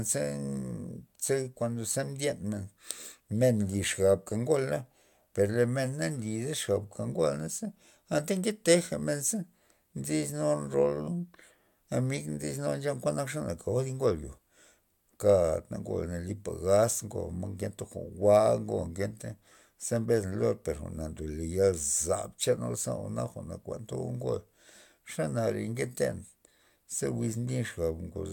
ze ze za kuando ndyen men li xab ngola per mena na lida xab ngola ka ngua naze anta nketeja menze ndodis nun rol amigna nchab naze kao thi ngol na kadna ngol lipa gaz ngoa ngenta jwa'n njwa' ngoa ze mbes lor jwa'na ndole yazab chano ze jwa'na na kuantago ngol, xe nare nketen ze wiz mblyn xab pues